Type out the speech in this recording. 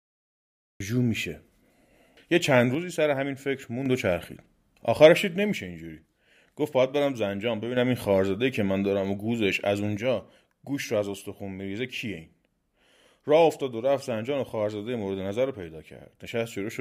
چجور میشه یه چند روزی سر همین فکر موند و چرخید آخرش دید نمیشه اینجوری گفت باید برم زنجان ببینم این خارزاده که من دارم و گوزش از اونجا گوش رو از استخون میریزه کیه این راه افتاد و رفت زنجان و خارزاده مورد نظر رو پیدا کرد نشست شروعش